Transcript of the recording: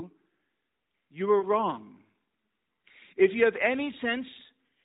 you are wrong. If you have any sense